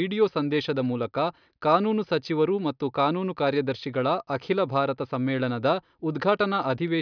video ಸಂದೇಶದ ಮೂಲಕ ಕಾನೂನು ಸಚಿವರು ಮತ್ತು ಕಾನೂನು ಕಾರ್ಯದರ್ಶಿಗಳ ಅಖಿಲ ಭಾರತ ಸಮ್ಮೇಳನದ ಉದ್ಘಾಟನಾ